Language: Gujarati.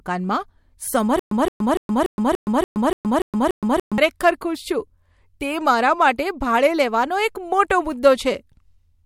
મકાનમાં સમર્પિત ખરેખર ખુશ છું, તે મારા માટે ભાડે લેવાનો એક મોટો મુદ્દો છે.